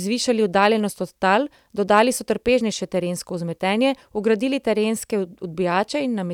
zvišali oddaljenost od tal, dodali so trpežnejše terensko vzmetenje, vgradili terenske odbijače in